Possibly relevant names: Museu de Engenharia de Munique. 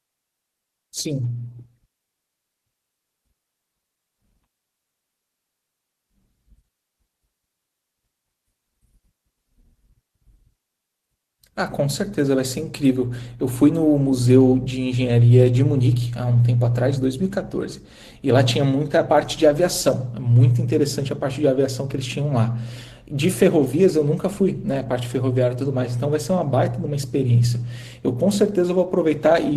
Sim. Ah, com certeza vai ser incrível. Eu fui no Museu de Engenharia de Munique há um tempo atrás, 2014, e quatorze, e lá tinha muita parte de aviação. É muito interessante a parte de aviação que eles tinham lá. De ferrovias eu nunca fui, né? A parte ferroviária e tudo mais. Então vai ser uma baita de uma experiência. Eu com certeza vou aproveitar